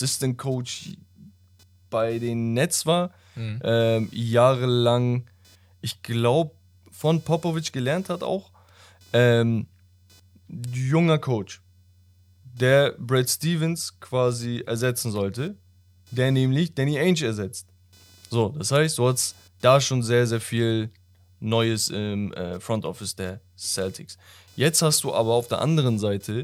Assistant Coach bei den Nets war, mhm. ähm, jahrelang, ich glaube, von Popovic gelernt hat auch. Ähm, junger Coach, der Brad Stevens quasi ersetzen sollte, der nämlich Danny Ainge ersetzt. So, das heißt, du hast da schon sehr, sehr viel Neues im äh, Front Office der Celtics. Jetzt hast du aber auf der anderen Seite